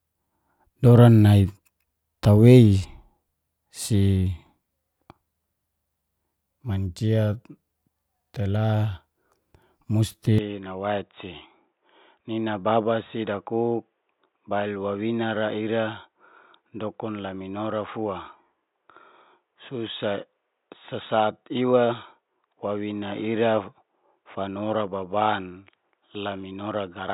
doran nai tawei si mancia tela musti nawait si. Ninan baba si dakuk bail wawina ra ira, dokun laminora fua, susa sasat iwa wawina ira fanora baban laminora